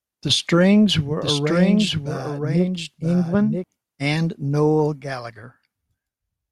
The strings were arranged by Nick Ingman and Noel Gallagher.